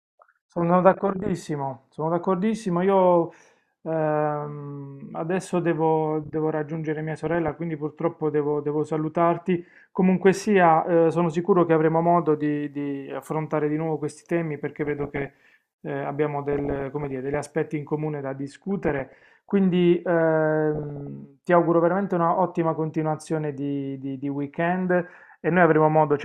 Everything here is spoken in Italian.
Sono d'accordissimo, sono d'accordissimo. Io ehm, adesso devo, devo raggiungere mia sorella, quindi purtroppo devo, devo salutarti. Comunque sia, eh, sono sicuro che avremo modo di, di affrontare di nuovo questi temi perché vedo che eh, abbiamo del- come dire, degli aspetti in comune da discutere. Quindi ehm, ti auguro veramente una ottima continuazione di, di- di weekend e noi avremo modo